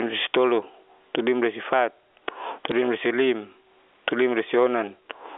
utulimresitolu. utulimresifat. utulimresilim. utulimresionan,